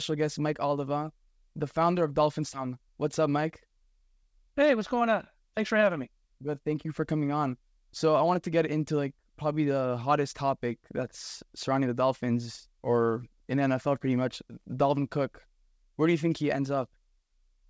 guest, Mike Oliva, the founder of DolphinsTalk.com. What's up, Mike? Hey, what's going on? Thanks for having me. Good. Thank you for coming on. So, I wanted to get into like probably the hottest topic that's surrounding the Dolphins or in NFL pretty much Dalvin Cook. Where do you think he ends up?